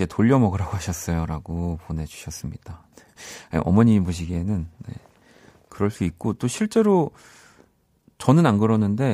돌려 먹으라고 하셨어요. 라고 보내주셨습니다. 네, 어머님이 보시기에는 네, 그럴 수 있고 또 실제로 저는 안 그러는데